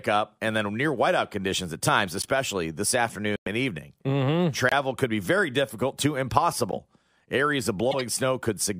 up, and then near whiteout conditions at times, especially this afternoon and evening. Mm-hmm. Travel could be very difficult to impossible. Areas of blowing snow could